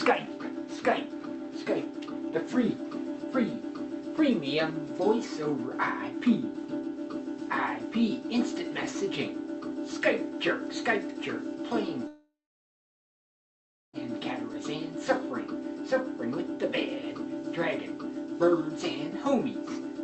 Skype, Skype, Skype, the free, free, freemium voice over IP, IP instant messaging, Skype jerk, Skype jerk, playing Catarazan, Catarazan, suffering, suffering with the bad dragon, birds and homies,